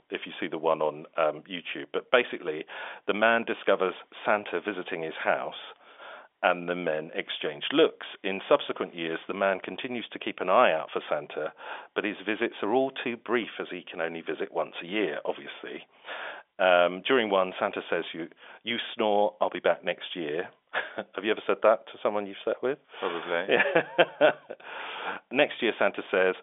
if you see the one on um, YouTube. But basically, the man discovers Santa visiting his house and the men exchange looks. In subsequent years, the man continues to keep an eye out for Santa, but his visits are all too brief as he can only visit once a year, obviously. Um, during one, Santa says, you, you snore, I'll be back next year. Have you ever said that to someone you've slept with? Probably. next year, Santa says,